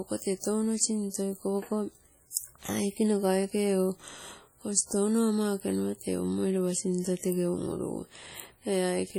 tee touno sinto, iko poko, aika nokaike, ego kosi touno ama ekunua teu nmoi lopa sinto tege un-una gui ee aike